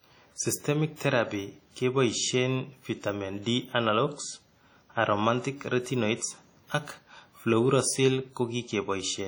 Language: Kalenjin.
systemic teraphy keboisien vitamin D analogues, aromantic retinoids ak fluorouracil kokikeboisien